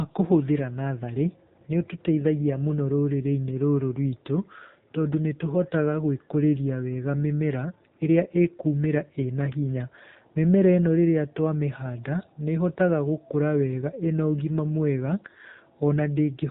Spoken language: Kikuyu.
kũhũthĩra natharĩ, nĩ ũtũteithagia mũno rũrĩrĩ-inĩ rũrũ rwitũ tondũ nĩ tũhotaga gwĩkũrĩria wega mĩmera ĩrĩa ĩkuumĩra ĩna hinya. Mĩmera ĩno rĩrĩa twamĩhanda nĩ ĩhotaga gũkũra wega ĩna ũgima mwega, ona ndĩngĩhota